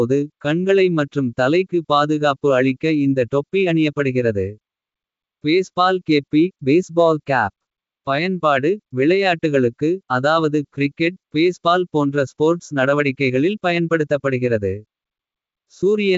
போது கண்களை மற்றும் தலைக்கு. பாதுகாப்பு அளிக்க இந்த தொப்பி அணியப்படுகிறது. பேஸ்பால் கேப்பி பயன்பாடு விளையாட்டுகளுக்கு அதாவது கிரிக்கெட். பேஸ்பால் போன்ற ஸ்போர்ட்ஸ் நடவடிக்கைகளில். பயன்படுத்தப்படுகிறது சூரியனை